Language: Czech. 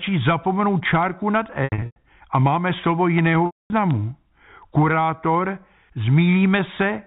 zapomenout čárku nad E a máme slovo jiného významu. Kurátor Zmílíme se